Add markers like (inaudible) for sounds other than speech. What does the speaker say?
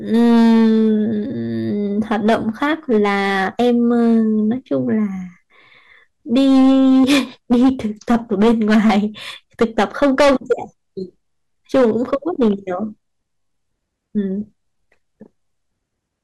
ừm, hoạt động khác là em ờ, nói chung là đi (laughs) đi thực tập ở bên ngoài thực tập không công chị ạ. Ừ, chung cũng không có gì nhiều ừ.